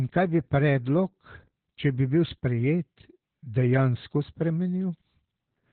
In kaj bi predlog, če bi bil sprejet, dejansko spremenil?